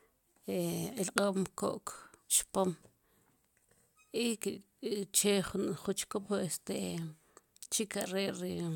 el qo'm kok chpom i che jun chiop este are